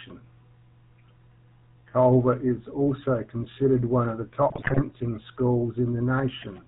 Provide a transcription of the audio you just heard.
Culver is also considered one of the top fencing schools in the nation.